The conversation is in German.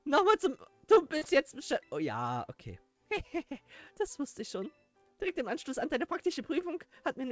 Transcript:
Nochmal zum... Du bist jetzt... Oh ja, okay. das wusste ich schon. Direkt im Anschluss an deine praktische Prüfung hat mir